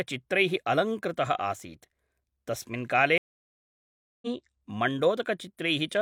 चित्रैः अलङ्कृतः आसीत्, तस्मिन् काले मण्डोदकचित्रैः च